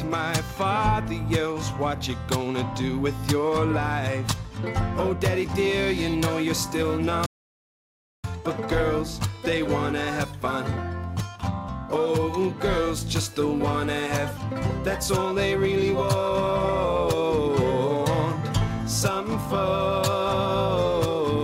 my father yells, What you gonna do with your life? Oh, daddy dear, you know you're still number But girls, they wanna have fun. Oh, girls just don't wanna have, that's all they really want. Some fun.